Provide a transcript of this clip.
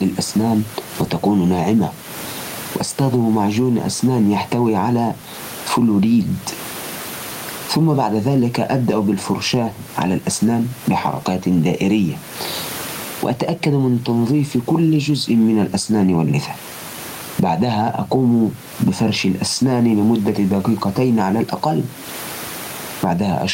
أسنانك وحط عليها معجون الأسنان. بعدين، ابدأ بفرك الأسنان من الأعلى للأسفل. وركز على الجوانب والسطوح الداخلية. إستمر في الفرك لمدة دقيقتين. وبعدين، إغسل فمك بالماء. لا تنسى